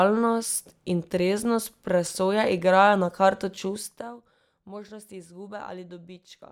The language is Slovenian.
realnost in treznost presoje igrajo na karto čustev, možnosti izgube ali dobička.